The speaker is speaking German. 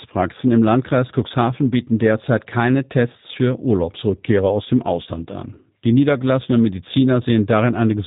Hausarztpraxen im Landkreis Cuxhaven bieten derzeit keine Tests für Urlaubsrückkehrer aus dem Ausland an. Die niedergelassenen Mediziner sehen darin eine